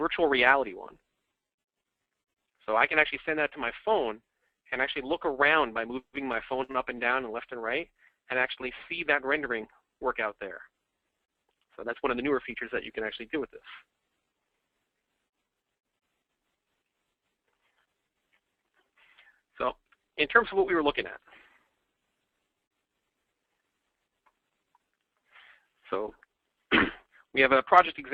virtual reality one. So I can actually send that to my phone and actually look around by moving my phone up and down and left and right and actually see that rendering work out there. So that's one of the newer features that you can actually do with this. So in terms of what we were looking at, so we have a project